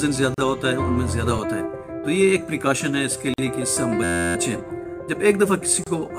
वज़न ज़्यादा होता है उनमें ज़्यादा होता है तो ये एक प्रिकॉशन है इसके लिए कि इससे हम बचें जब एक दफ़ा किसी को